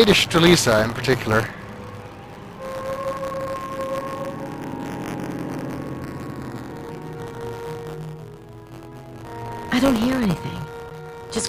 Kadish Tolesa in particular. I don't hear anything. Just